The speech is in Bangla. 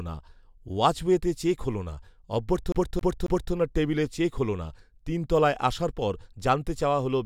না, ওয়াচওয়েতে চেক হলো না, অর্ভথ্যনার টেবিলে চেক হলো না, তিন তলায় আসার পর জানতে চাওয়া হলো,